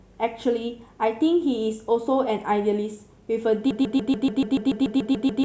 actually I think he is also an idealist with a deep